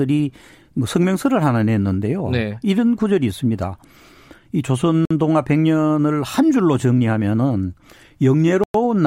뭐 성명서를 하나 냈는데요. 네. 이런 구절이 있습니다. 이 조선 동화 100년을 한 줄로 정리하면은 영예로운